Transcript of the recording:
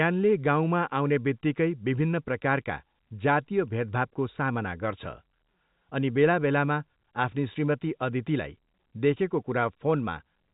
अयानले गाउँमा आउनेबित्तिकै विभिन्न प्रकारका जातीय भेदभावको सामना गर्छ अनि बेलाबेलामा आफ्नी श्रीमती अदितिलाई देखेको कुरा फोनमा